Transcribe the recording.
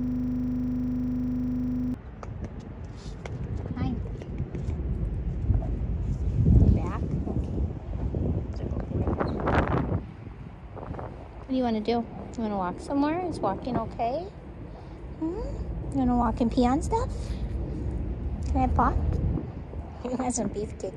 Hi. Back? Okay. What do you want to do? You want to walk somewhere? Is walking okay? Hmm? You want to walk and pee on stuff? Can I paw? He has some beefcake